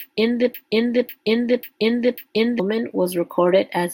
In the woman was recorded as